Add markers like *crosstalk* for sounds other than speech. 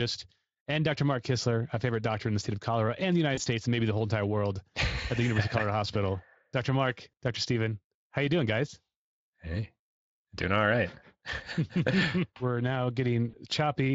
and Dr. Mark Kissler, a favorite doctor in the state of Colorado and the United States, and maybe the whole entire world at the University of Colorado *laughs* Hospital. Dr. Mark, Dr. Stephen, how you doing, guys? Hey, doing all right. *laughs* we're now getting choppy